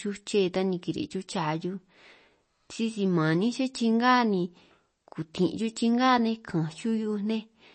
chuche ta ni kiri' chuj cha chuj, sisi man nej chuhua chingá ni kutin' chuj chingá nej kanj chuj hiu'uj nej